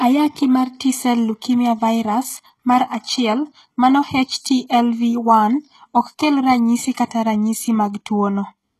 AYAKI mar T sel leukemia virus, mar 1 (HTLV 1) ok kel ranyisi kata ranyisi mag tuono.